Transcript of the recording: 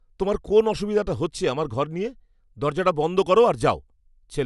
তোমার কোন অসুবিধাটা হচ্ছে আমার ঘর নিয়ে? দরজাটা বন্ধ করো আর যাও। ছেলে